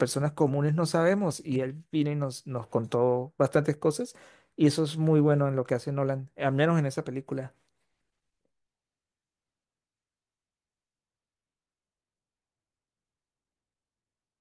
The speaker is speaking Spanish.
personas comunes no sabemos. Y él vino y nos, nos contó bastantes cosas. Y eso es muy bueno en lo que hace Nolan, al menos en esa película.